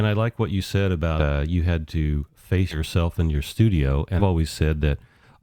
I like what you said about uh, you had to face yourself in your studio. And always said that